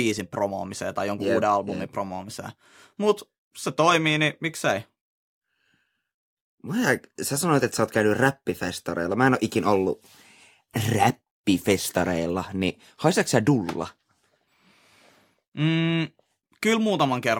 biisin promoomiseen tai jonkun yep, uuden albumin yep. promoomiseen. Mut se toimii, niin miksei? Mä, sä sanoit, että sä oot käynyt räppifestareilla. Mä en ole ikin ollut räppi hippifestareilla, niin sä dulla? Mm, kyllä muutaman kerran